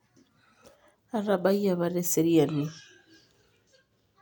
atabayie apa teseriani